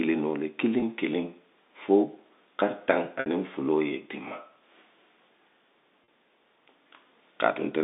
kili noo le kiliŋ kiliŋ fo kari taŋ a niŋ fuloo ye tinma kaatu ntelu